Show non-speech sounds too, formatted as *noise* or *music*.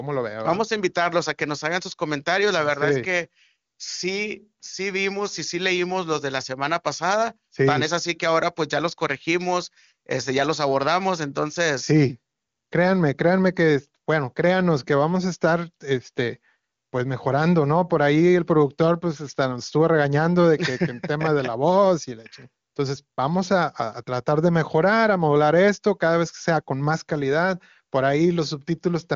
¿cómo lo veo? Vamos a invitarlos a que nos hagan sus comentarios. La verdad es que sí, sí vimos y sí leímos los de la semana pasada. Tan es así que ahora pues ya los corregimos, este, ya los abordamos, entonces... Sí, créanme, créanme que, bueno, créanos que vamos a estar, este, pues mejorando, ¿no? Por ahí el productor pues está, nos estuvo regañando de que, el tema de la *laughs* voz y el hecho... Entonces, vamos a, tratar de mejorar, a modular esto cada vez que sea con más calidad. Por ahí los subtítulos